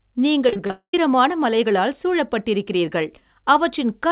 நீங்கள் கம்பீரமான மலைகளால் சூழப்பட்டிருக்கிறீர்கள், அவற்றின்